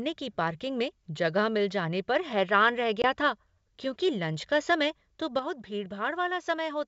की पार्किंग में जगह मिल जाने पर हैरान रह गया था क्योंकि लंच का समय तो बहुत भीड़भाड़ वाला समय